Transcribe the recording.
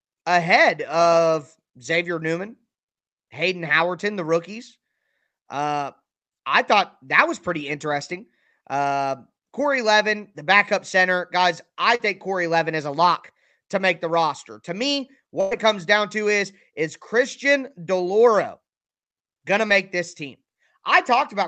ahead of Xavier Newman, Hayden Howerton, the rookies. Uh, I thought that was pretty interesting. Uh, Corey Levin, the backup center. Guys, I think Corey Levin is a lock to make the roster. To me, what it comes down to is is Christian DiLauro going to make this team? I talked about